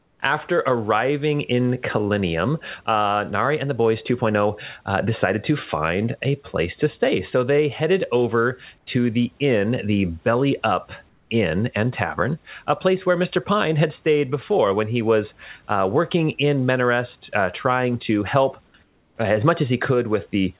After arriving in Kalinium, uh, Nari and the boys 2.0 uh, decided to find a place to stay. So they headed over to the inn, the Belly Up Inn and Tavern, a place where Mr. Pine had stayed before when he was uh, working in Menarest, uh, trying to help uh, as much as he could with the